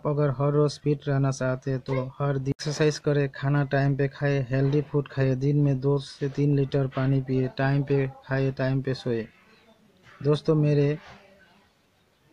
अगर हर रोज़ फिट रहना चाहते हैं तो हर दिन एक्सरसाइज करें खाना टाइम पे खाएं हेल्दी फूड खाएं दिन में दो से तीन लीटर पानी पिए टाइम पे खाएं टाइम पे सोएं दोस्तों मेरे